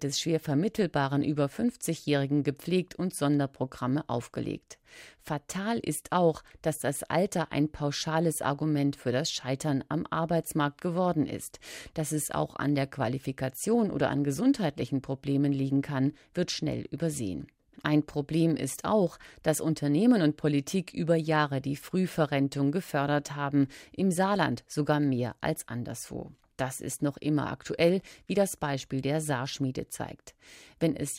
des schwer vermittelbaren über 50-Jährigen gepflegt und Sonderprogramme aufgelegt. Fatal ist auch, dass das Alter ein pauschales Argument für das Scheitern am Arbeitsmarkt geworden ist. Dass es auch an der Qualifikation oder an gesundheitlichen Problemen liegen kann, wird schnell übersehen. Ein Problem ist auch, dass Unternehmen und Politik über Jahre die Frühverrentung gefördert haben, im Saarland sogar mehr als anderswo. Das ist noch immer aktuell, wie das Beispiel der Saarschmiede zeigt. Wenn es